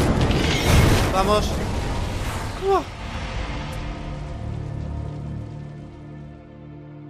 Oh.